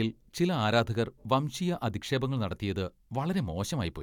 ചില ആരാധകർ വംശീയ അധിക്ഷേപങ്ങൾ നടത്തിയത് വളരെ മോശമായിപ്പോയി